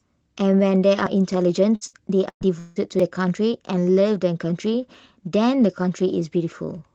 and when they are intelligent they are devoted to their country and love their country then the country is beautiful